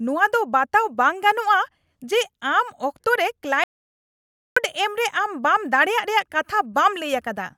ᱱᱚᱶᱟ ᱫᱚ ᱵᱟᱛᱟᱣ ᱵᱟᱝ ᱜᱟᱱᱚᱜᱼᱟ ᱡᱮ ᱟᱢ ᱚᱠᱛᱚᱨᱮ ᱠᱞᱟᱭᱮᱱᱴ ᱠᱳᱰ ᱮᱢᱨᱮ ᱟᱢ ᱵᱟᱝ ᱫᱟᱲᱮᱭᱟᱜ ᱨᱮᱭᱟᱜ ᱠᱟᱛᱷᱟ ᱵᱟᱢ ᱞᱟᱹᱭ ᱟᱠᱟᱫᱟ ᱾